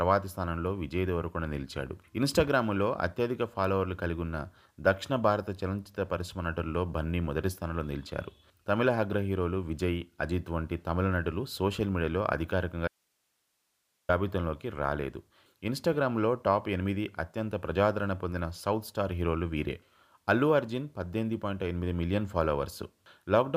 తర్వాతి స్థానంలో విజయ్ దేవరకొండ నిలిచాడు ఇన్స్టాగ్రామ్లో అత్యధిక ఫాలోవర్లు కలిగి ఉన్న దక్షిణ భారత చలనచిత్ర పరిశ్రమ నటుల్లో బన్నీ మొదటి స్థానంలో నిలిచారు తమిళ అగ్ర హీరోలు విజయ్ అజిత్ వంటి తమిళ నటులు సోషల్ మీడియాలో అధికారికంగా జాబితాలోకి రాలేదు ఇన్స్టాగ్రామ్లో టాప్ ఎనిమిది అత్యంత ప్రజాదరణ పొందిన సౌత్ స్టార్ హీరోలు వీరే అల్లు అర్జున్ పద్దెనిమిది పాయింట్ ఎనిమిది మిలియన్ ఫాలోవర్స్ లాక్డౌన్